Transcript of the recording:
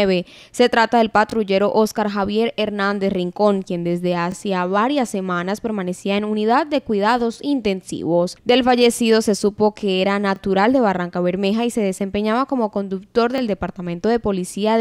Se trata del patrullero Óscar Javier Hernández Rincón, quien desde hace varias semanas permanecía en unidad de cuidados intensivos. Del fallecido se supo que era natural de Barranca Bermeja y se desempeñaba como conductor del Departamento de Policía